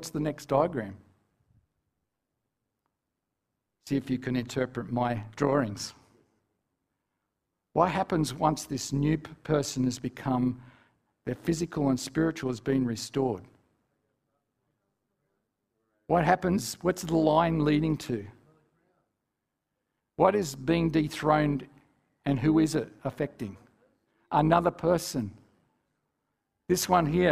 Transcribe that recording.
the next diagram? See if you can interpret my drawings. What happens once this new person has become, their physical and spiritual has been restored? What happens? What's the line leading to? What is being dethroned and who is it affecting? Another person. This one here.